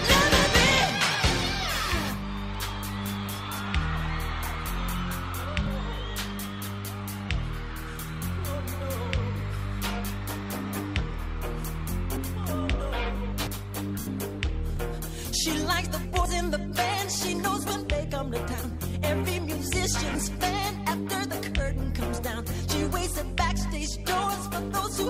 She likes the boys in the band. She knows when they come to town. Every musician's fan after the curtain comes down. She waits at backstage doors for those who